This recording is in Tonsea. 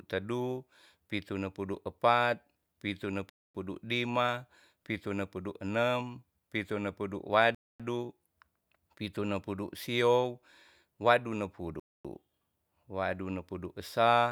tedu, pitu ne pudu epat, pitu ne pudu lima, pitu ne pudu enem, pitu ne pudu wadu, pitu ne pudu siow, wadu ne pudu. wadu ne pudu esa,